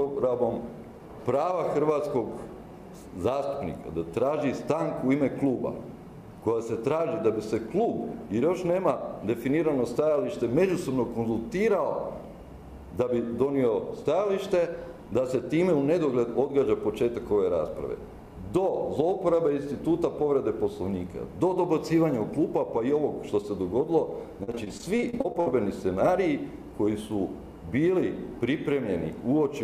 zlouporabom prava hrvatskog zastupnika da traži stanku u ime kluba, koja se traži da bi se klub, jer još nema definirano stajalište, međusobno konzultirao da bi donio stajalište, da se time u nedogled odgađa početak ove rasprave. Do zlouporabe instituta povrede poslovnika, do dobacivanja u klupa, pa i ovog što se dogodilo, znači svi oporbeni scenariji koji su bili pripremljeni uoči